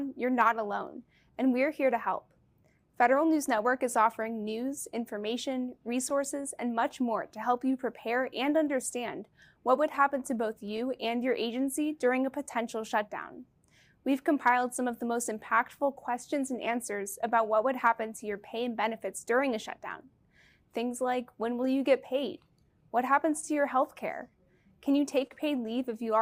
you're not alone, and we're here to help. Federal News Network is offering news, information, resources, and much more to help you prepare and understand what would happen to both you and your agency during a potential shutdown. We've compiled some of the most impactful questions and answers about what would happen to your pay and benefits during a shutdown. Things like when will you get paid? What happens to your health care? Can you take paid leave if you